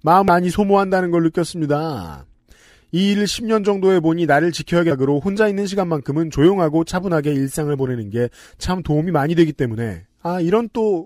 마음을 많이 소모한다는 걸 느꼈습니다. 이 일을 10년 정도 해보니 나를 지켜야겠다는 생각으로 혼자 있는 시간만큼은 조용하고 차분하게 일상을 보내는 게 참 도움이 많이 되기 때문에 아 이런 또